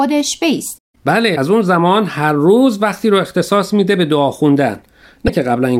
خودش بیسته بله از اون زمان هر روز وقتی رو اختصاص میده به دعا خوندن اینکه قبلا این